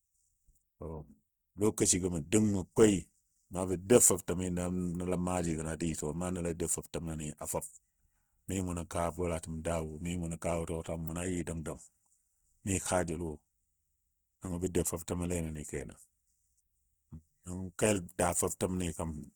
lokacigo mə dəng mə koi na bə dou fəbtəmi na maaji gəno dɨ sə na nəl a dou fəbtəm gəni a fəb, mi munə kaa bulatəm daa wo tɔtwam muno a yɨ dəng dəngjə mi kaajəl wo nəngo jə dou fəbtəmle nəni kenan kel daa fəbtəm ni kam